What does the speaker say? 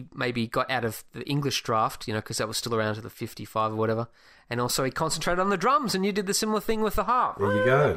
maybe got out of the english draft you know because that was still around to the 55 or whatever and also he concentrated on the drums and you did the similar thing with the harp there you go